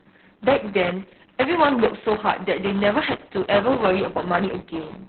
back then everyone worked so hard that they never had to ever worry about money again